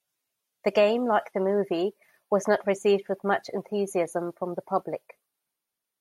The game, like the movie, was not received with much enthusiasm from the public.